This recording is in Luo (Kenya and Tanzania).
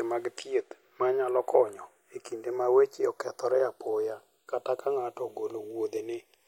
mag thieth manyalo konyo e kinde ma weche okethore apoya, kata ka ng'ato ogolo wuodhene.